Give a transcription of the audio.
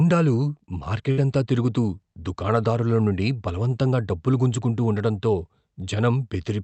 గూండాలు మార్కెట్ అంతా తిరుగుతూ దుకాణదారుల నుండి బలవంతంగా డబ్బులు గుంజుకుంటూ ఉండడంతో జనం బెదిరిపోయారు.